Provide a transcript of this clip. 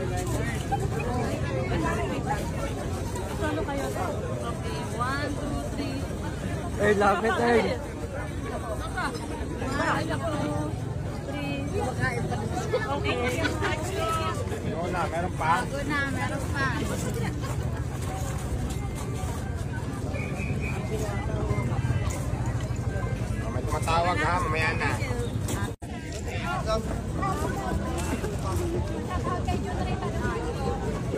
Ay, love it, ay. Ay, Okay. Oo na, meron pa. Bago na, meron pa.